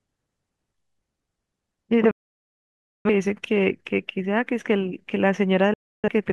Y también que dice que, que, que, sea- que es que, el- que la señora de que espera